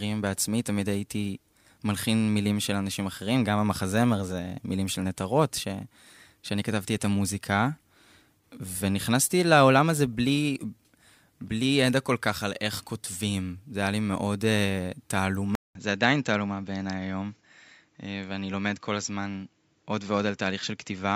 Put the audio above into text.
בעצמי, תמיד הייתי מלחין מילים של אנשים אחרים, גם המחזמר זה מילים של נטרות, ש... שאני כתבתי את המוזיקה, ונכנסתי לעולם הזה בלי, בלי ידע כל כך על איך כותבים. זה היה לי מאוד uh, תעלומה, זה עדיין תעלומה בעיניי היום, uh, ואני לומד כל הזמן עוד ועוד על תהליך של כתיבה.